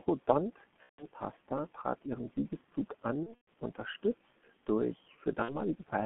Chlorodont-Zahnpasta trat ihren Siegeszug an, unterstützt durch für damalige